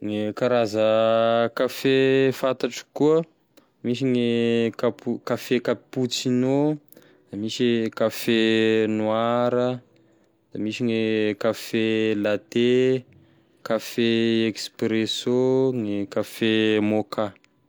Gne karaza kafe fantatrako koa misy gne capo- kafe capuccino, misy kafe noira, misy gne kafe latte, kafe expresso, ny kafe mocha.